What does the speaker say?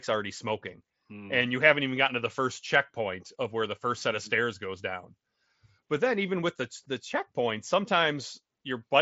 already smoking, hmm. and you haven't even gotten to the first checkpoint of where the first set of stairs goes down. But then even with the the checkpoint, sometimes your bike